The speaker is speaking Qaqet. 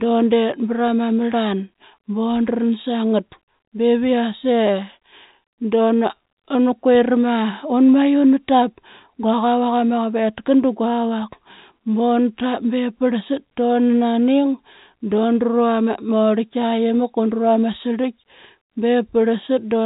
dundet ba rama marlan bondran sa ngat bivaise da una kuiram aa. Unmai, una tap i guaqavak amaqavetka da gua vak. Bontap bep parlsat duna naning da undru ama orlkia imuk, undra ama srik bep parlsat da